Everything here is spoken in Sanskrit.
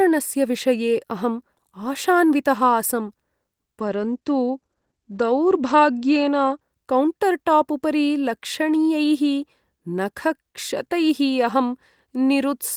विषये अहम् आशान्वितः आसं, परन्तु दुौर्भाग्येन, कौण्टर्टाप् उपरि लक्षणीयैः नखक्षतैः अहं